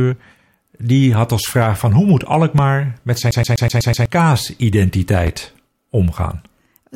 die had als vraag van hoe moet Alkmaar met zijn kaasidentiteit omgaan? Dat